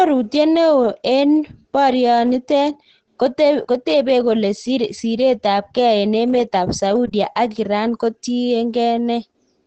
Arorutiet neoo en bariot niten kotepe kole siret ab gee en emet ab Saudia ak Iran kotinge nee?